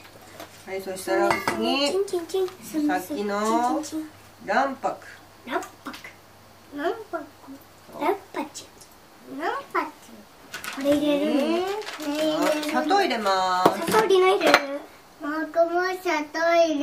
いそしたら次さっきの卵白卵白卵白卵白何パチこれ入れるの、えー、砂糖入れます砂糖入れるマークも砂糖入